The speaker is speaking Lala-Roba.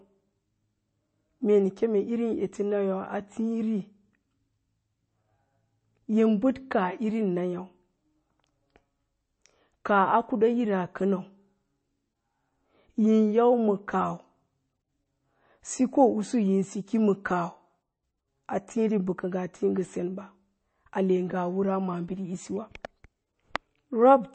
Me en keme irin ete nayáu? A tíírí, yin bəɗ kaah irin nayáu? Kaah a kuda'ira kənən, yin yau ma kaahw, sikoo'usu yin siki ma kaahw, atííri bə kə ngaa tíí ngə sengge ba, ale ngaa wəraa maabiri, isiwa, rabte,